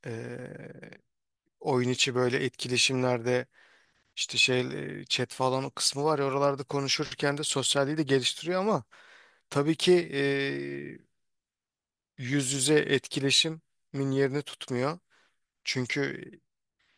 eee, oyun içi böyle etkileşimlerde işte şey eee, chat falan o kısmı var ya oralarda konuşurken de sosyalliği de geliştiriyor ama tabii ki eee, yüz yüze etkileşimin yerini tutmuyor. Çünkü